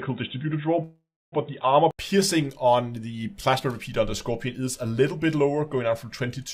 distributor draw, but the armor piercing on the plasma repeater on the Scorpion is a little bit lower, going down from 22